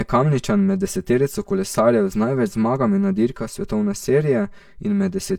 Kamničan med deseterico kolesarjev z največ zmagami na dirkah svetovne serije in med